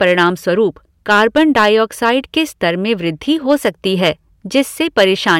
परिणामस्वरूप carbon dioxide के स्तर में वृद्धि हो सकती है जिससे परेशानी